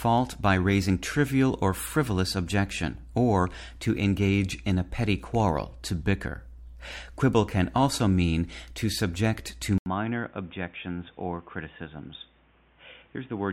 fault by raising trivial or frivolous objection, or to engage in a petty quarrel, to bicker. Quibble can also mean to subject to minor objections or criticisms. Here's the word